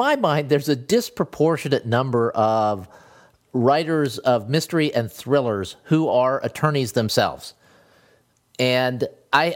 my mind, there's a disproportionate number of writers of mystery and thrillers who are attorneys themselves. And I,